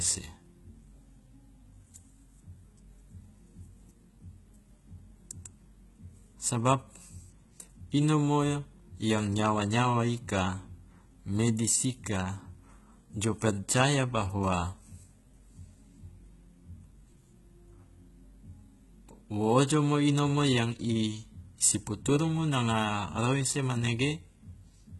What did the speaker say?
Sabab inomo yang nyawa nyawa ika, medis ika jo percaya bahwa wo ojomo inomo yang i si puturungu nanga roese manege